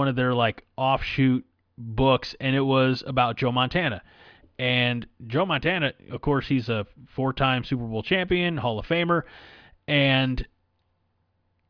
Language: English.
of their like offshoot books, and it was about Joe Montana. And Joe Montana, of course, he's a four time Super Bowl champion, Hall of Famer, and